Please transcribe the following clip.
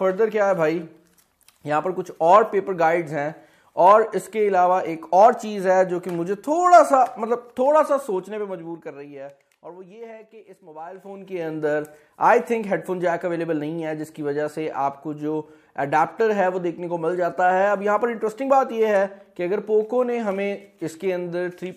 further क्या है भाई यहाँ पर कुछ और पेपर गाइड्स हैं और इसके अलावा एक और चीज़ है जो कि मुझे थोड़ा सा मतलब थोड़ा सा सोचने पे मजबूर कर रही है और वो ये है कि इस मोबाइल फ़ोन के अंदर I think headphone jack available नहीं है जिसकी वजह से आपको जो अडाप्टर है वो देखने को मिल जाता है अब यहाँ पर इंटरेस्टिंग बात यह है कि अगर पोको ने हमें इसके अंदर